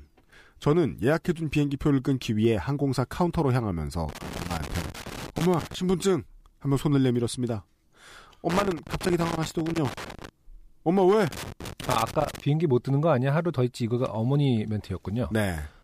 저는 예약해둔 비행기표를 끊기 위해 항공사 카운터로 향하면서 엄마한테 엄마 신분증 한번 손을 내밀었습니다. 엄마는 갑자기 당황하시더군요. 엄마 왜? 아 아까 비행기 못 뜨는 거 아니야? 하루 더 있지 이거가 어머니 멘트였군요. 네.